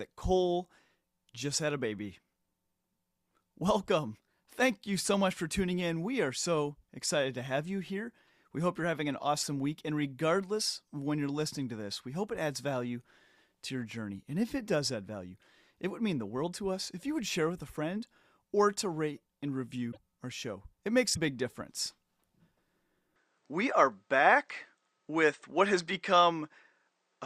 that Cole just had a baby. Welcome. Thank you so much for tuning in. We are so excited to have you here. We hope you're having an awesome week. And regardless of when you're listening to this, we hope it adds value to your journey. And if it does add value, it would mean the world to us if you would share with a friend or to rate and review our show. It makes big difference. We are back with what has become a